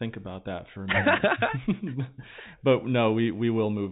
think about that for a minute. but no, we we will move